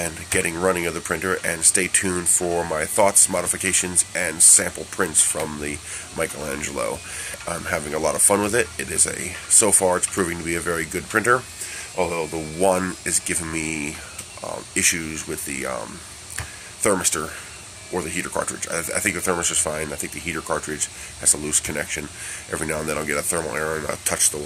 and getting running of the printer and stay tuned for my thoughts, modifications, and sample prints from the Michelangelo. I'm having a lot of fun with it. It is a, so far it's proving to be a very good printer, although the one is giving me um, issues with the um, thermistor or the heater cartridge. I, th I think the is fine. I think the heater cartridge has a loose connection. Every now and then I'll get a thermal error and I'll touch the